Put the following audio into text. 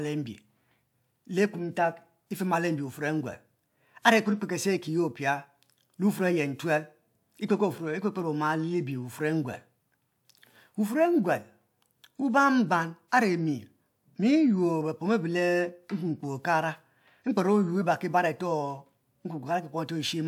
le mbie le ekumyak etima li bie wufuor engine are kpenkpen kese kiye opia le wufuor ayen tuel ekper kper oma bie wufuor enguel wufuor enguel wubang ban are mi nyuor bepom abe le mkpokpo okara mkpere oyuor buriki areto eshe